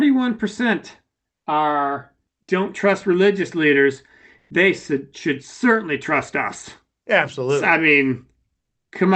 41% are don't trust religious leaders, they should, should certainly trust us. Absolutely. I mean, come